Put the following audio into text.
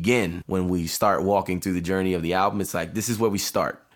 begin when we start walking through the journey of the album. It's like this is where we start